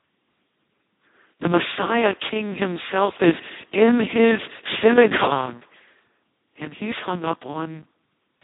The Messiah King himself is in his synagogue, and he's hung up on